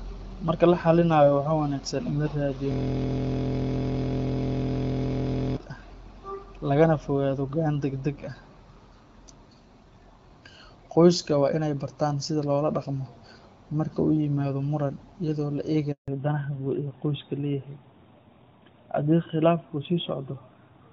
Marka la xallinayo, waxaa wanaagsan in la raadiyo ah, lagana fogaado go’aan degdeg ah. Qoyska waa in ay bartaan sida loola dhaqmo marka uu yimaado muran, iyadoo la eegayo danaha guud ee qoysku leeyahay. Haddii khilaafku sii socdo,